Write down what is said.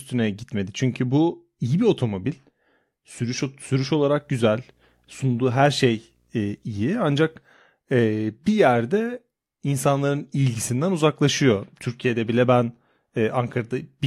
üstüne gitmedi? Çünkü bu iyi bir otomobil. Sürüş, sürüş olarak güzel. Sunduğu her şey e, iyi. Ancak e, bir yerde insanların ilgisinden uzaklaşıyor. Türkiye'de bile ben e, Ankara'da